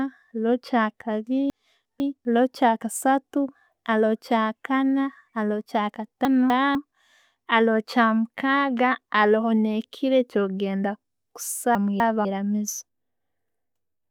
haroho kyakabiiri, haroho kyakasaatu, haroho kyakaana, haroho kyakataanu, haroho kyamukaga. Haroho ne'kiro kyokugenda kusaba omwiramiizo.